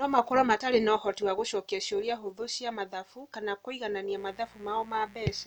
No makorũo matarĩ na ũhoti wa gũcokia ciũria hũthũ cia mathabu kana kũiganania mathabu mao ma mbeca.